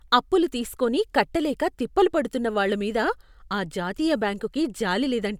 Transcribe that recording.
అప్పులు తీస్కోని కట్టలేక తిప్పలు పడుతున్న వాళ్ళ మీద ఆ జాతీయ బ్యాంకుకి జాలి లేదంటే